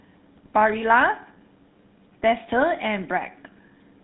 Barilla Dester and Bragg